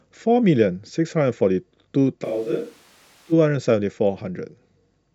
four million six five or forty two thousand two hundred and seventy four hundred